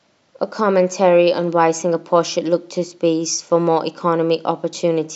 A commentary on why Singapore should look to space for more economic opportunities